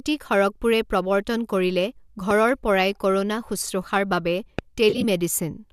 খড়গপুৰে প্ৰৱৰ্তন কৰিলে ঘৰৰ পৰাই ক’ৰোনা শুশ্ৰূষাৰ বাবে টেলিমেডিচিন